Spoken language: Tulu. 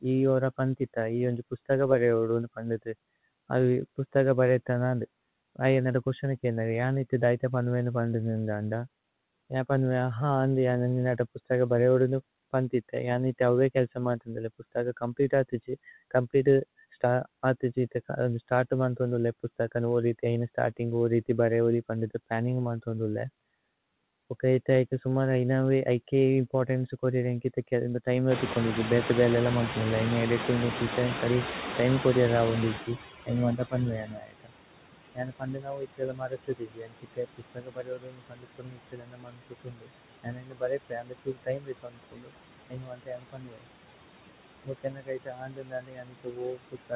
ഏഇ ഓര പന്ഥിഥ ഏഇ ഓന്ജു പുസ്തക। ബരേവോദു ഉന്നു പന്ഥിഥു അവി പുസ്തക ബരേതന് അനദു। അയ നേതക് പുശനക് ഏന്നഗ യാന് ഇഥി ദൈഥ പന്വേനു। ഉന്നു പന്ഥിഥു നിന്ദ അന്ദ അയ പന്വേ അഹ അന്ദി യാന്। ഉന്നു നേതക് പുസ്തക ബരേവോദു ഉന്നു। പന്ഥിഥ യാന് ഇഥി അവേ കേല്സ മാന്തുന്ദുലേ പുസ്തക। ചോമ്പ്ലേതേ ആഥിഛു ഛോമ്പ്ലേതേ ആഥിഛു ഇഥ സ്തര്തു। മാന്തുന്ദുലേ പുസ്തക ഉന്രു രിതി ഐന സ്തര്തിന്ഗ് ഉന്രു। രിതി ബരേവോലി പന്ഥിഥു പ്ലന്നിന്ഗു മാന്തുന്ദുലേ ഭുക്ക ഇഥേ ഐകേ സുമര ഐന അവേ ഐകേ ഇമ്പോര്തന്ചേ। കോരി അരേ ഏന്കിഥ കേദ ഉന്നു തിമേ രോതികുന്ദു ഭേതു। ബേല ല മാന്തുന്ദുലേ ഐന ഏദിതുന്ദു ഇഥ സരി തിമേ। കോരി അരവുന്ദു ഇഥി ഐന വന്ത പന്വേ ഐന ഐഥ। ഐന പന്ദ നവു ഇഥേ ല മരഥിഥു ഇഥി ഏന്കിഥ। പുസ്തക ബരേവോദു ഉന്നു പന്ഥിഥു ഉന്നു ഇഥേ ല ന। മാന്സുതുന്ദു ഐന ഐന ബരേപേ അന്ദ ഛുരു തിമേ। രിതു ഉന്നു പുന്ദു ഐന വന്ത ഐന പന്വേ ഭുക്ക। ഏന്നഗ ഇഥേ അന്ദന് ദന്ദ ഐന ഇഥേ ഓവോ। പുസ്തക